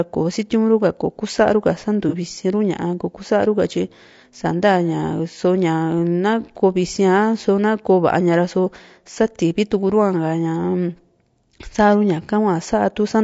kosotiu ru ka ko kuu sa´a ru ka santuvisi ru ña´a ko kusa´ru katyi sa´nta ña so´o ña na ku viisia a soo na koó va´ña ra sativi turu´a ha ñaa sa ña´ka hua sa tu santu